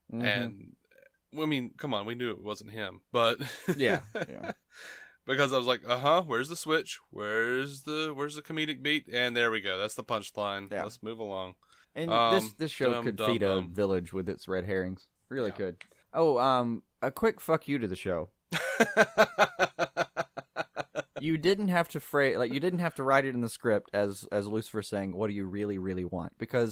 mm-hmm. and I mean, come on, we knew it wasn't him, but yeah, yeah. because I was like, uh huh, where's the switch? Where's the where's the comedic beat? And there we go. That's the punchline. Yeah. Let's move along. And um, this this show could feed a village with its red herrings. Really yeah. could. Oh, um, a quick fuck you to the show. you didn't have to phrase like you didn't have to write it in the script as as Lucifer saying, "What do you really really want?" Because